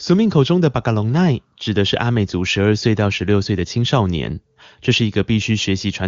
苏明口中的巴嘎隆奈指的是阿美族十二岁到十六岁的青少年，这是一个必须学习传